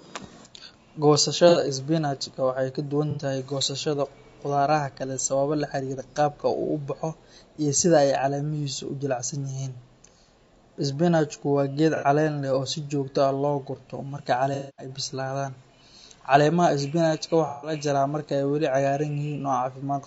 Goosashada isbinajka waxay ka duwan tahay goosashada khudaaraha kale sababo la xiriira qaabka uu u baxo iyo sida ay caleemihiisu u jilicsan yihiin. Isbinajku waa geed caleen leh oo si joogto ah loo gurto marka caleemaha bislaadaan. Caleemaha isbinajka waxaa jaraa marka ay weli cagaaran yihiin oo caafimaad